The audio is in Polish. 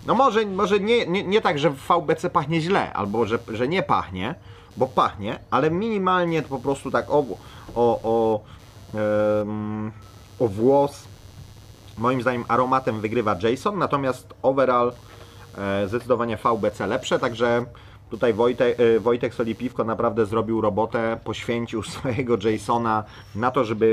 No może, może nie, nie, nie tak, że w VBC pachnie źle, albo że, że nie pachnie, bo pachnie, ale minimalnie to po prostu tak o, o, o, um, o włos. Moim zdaniem aromatem wygrywa Jason, natomiast overall e, zdecydowanie VBC lepsze, także Tutaj Wojtek, e, Wojtek Solipiwko naprawdę zrobił robotę, poświęcił swojego Jasona na to, żeby